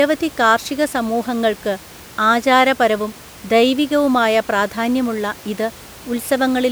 നിരവധി കാർഷിക സമൂഹങ്ങൾക്ക് ആചാരപരവും ദൈവികവുമായ പ്രാധാന്യമുള്ള ഇത് ഉത്സവങ്ങളിലും